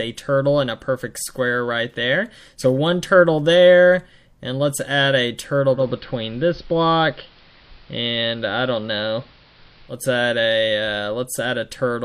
a turtle in a perfect square right there. So one turtle there and let's add a turtle between this block and I don't know. Let's add a uh, let's add a